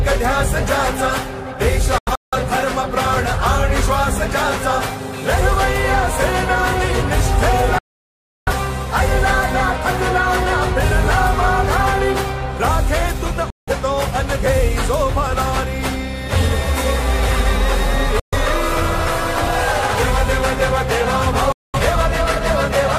ध्यास ज्याचा देश हाच धर्म प्राण आणि श्वास ज्याचा लढवैया सेनानी निष्ठेला अयलाना थकलाला बिरला माधारी राखे तुत उठतो अनघे झोपणारी देवा देवा देवा देवा भाऊ